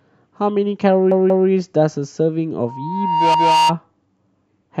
how many calories does a serving of Yi Bua